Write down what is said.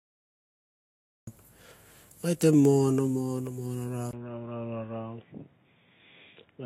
paipe a et te mon mon non ra rou rau